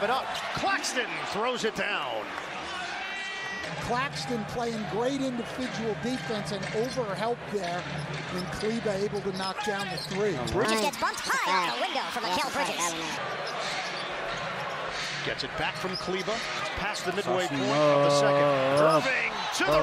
it up. Claxton throws it down. Claxton playing great individual defense and over help there. And Kleber able to knock down the three. Bridges gets bumped high off the window for yeah, Bridges. Gets it back from Kleber. past the midway point of the second. Irving to oh.